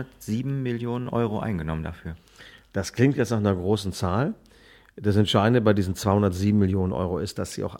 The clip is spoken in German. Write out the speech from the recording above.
207 Millionen Euro eingenommen dafür. Das klingt jetzt nach einer großen Zahl. Das Entscheidende bei diesen 207 Millionen Euro ist, dass sie auch